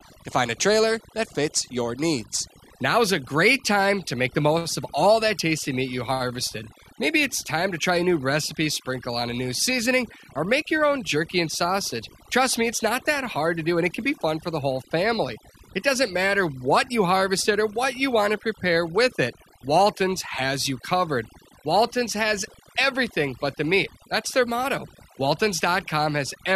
to find a trailer that fits your needs. Now is a great time to make the most of all that tasty meat you harvested. Maybe it's time to try a new recipe, sprinkle on a new seasoning, or make your own jerky and sausage. Trust me, it's not that hard to do, and it can be fun for the whole family. It doesn't matter what you harvested or what you want to prepare with it, Walton's has you covered. Walton's has everything but the meat. That's their motto. Waltons.com has